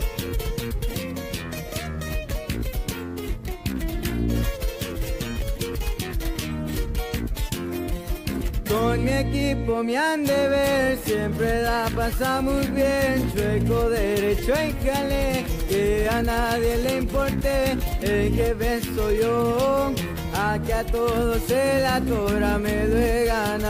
Con mi equipo me han de ver, siempre la muy bien, chueco derecho en que a nadie le importe el que beso yo. Aquí a todos se la tora, me lo he